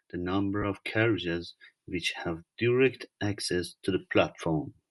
the number of carriages which have direct access to the platform.